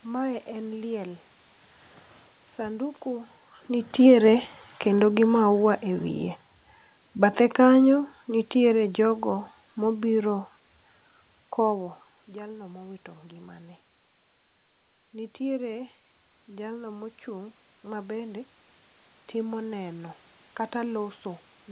Mae en liel, sanduku nitiere kendo gi maua e wiye, bathe kanyo nitiere jogo mobiro kowo jalno mowito ngimane. Nitiere jalno mochung' mabende timo neno kata loso